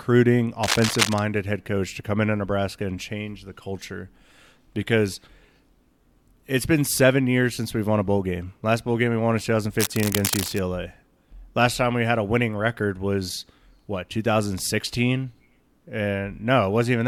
recruiting, offensive minded head coach to come into Nebraska and change the culture because – it's been seven years since we've won a bowl game. Last bowl game we won was 2015 against UCLA. Last time we had a winning record was what 2016, and no, it wasn't even